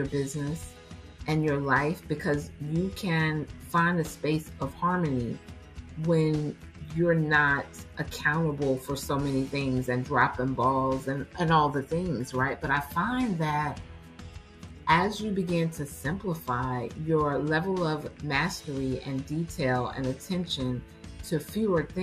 business and your life because you can find a space of harmony when you're not accountable for so many things and dropping balls and, and all the things, right? But I find that as you begin to simplify, your level of mastery and detail and attention to fewer